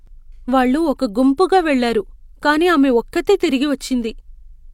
వాళ్ళు ఒక గుంపుగా వెళ్ళారు, కానీ ఆమె ఒక్కతే తిరిగి వచ్చింది..